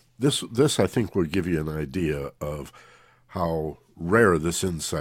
This, this I think, will give you an idea of how rare this insight